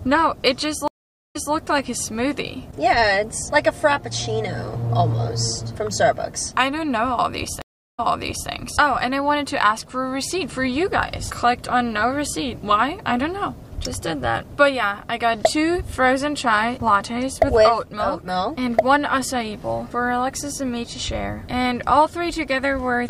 No, it just looked like a smoothie. Yeah, it's like a frappuccino almost from Starbucks. I don't know all these things. Oh, and I wanted to ask for a receipt for you guys. Clicked on no receipt. Why? I don't know just did that. But yeah, I got two frozen chai lattes with, with oat, milk oat, milk and one acai bowl for Alexus and me to share. And all three together were